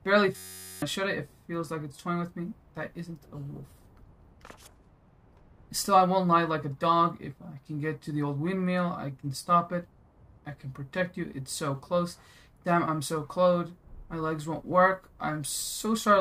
barely I shut it. It feels like it's toying with me. That isn't a wolf. Still, I won't lie like a dog. If I can get to the old windmill, I can stop it. I can protect you. It's so close. Damn, I'm so clothed. My legs won't work. I'm so sorry,